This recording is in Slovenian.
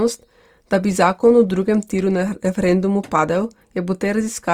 da bi zakon o drugem tiru na referendumu padel, je po tej raziskavi